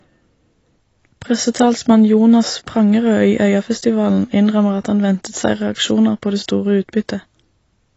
Pressetalsmann Jonas Prangerød i Øyafestivalen innrømmer at han ventet seg reaksjoner på det store utbyttet.